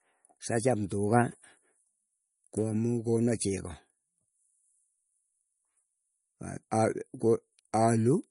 sacham tuga koo amuu kona chego aluu.